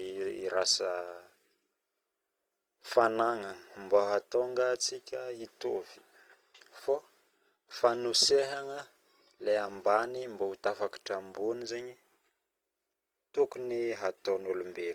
irasa fanagnana mba hatonga tsika hitovy fao fanosehagna lay Ambany mbao ho tafakatra ambony zaigny tokony ataonolombelogno